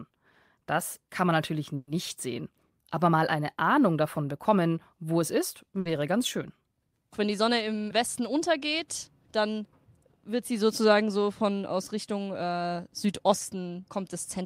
Das kann man natürlich nicht sehen. Aber mal eine Ahnung davon bekommen, wo es ist, wäre ganz schön. Wenn die Sonne im Westen untergeht, dann wird sie sozusagen so von aus Richtung äh, Südosten kommt das